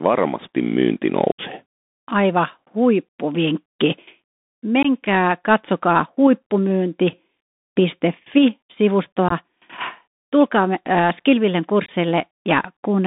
varmasti myynti nousee. Aivan huippuvinkki. Menkää, katsokaa huippumyynti.fi-sivustoa. Tulkaa äh, Skillvillen kurssille ja